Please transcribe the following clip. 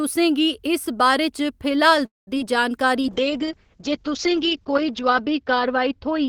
तु'सें गी इस बारे च फिलहाल दी जानकारी देग जे तु'सें गी कोई जोआबी कारवाई थ्होई